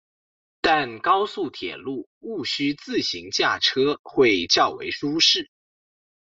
但高速铁路毋须自行驾车会较为舒适。